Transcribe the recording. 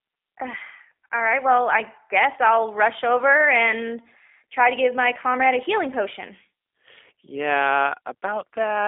All right, well, I guess I'll rush over and try to give my comrade a healing potion. Yeah, about that.